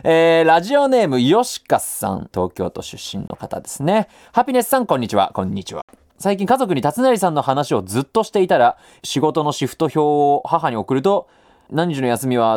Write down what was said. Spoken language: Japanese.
えー、ラジオネームよしかさん東京都出身の方ですねハピネスさんこんにちはこんにちは最近家族に達成さんの話をずっとしていたら仕事のシフト表を母に送ると何時の休みは